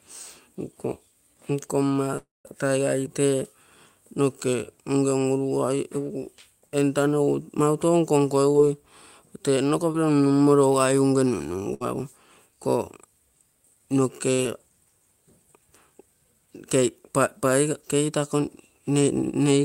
Nkomma tataigai tee unge unuruguoi entano egu mautou nkonkogugui tee nno kopiro nunnunmo lougai unge nunnungu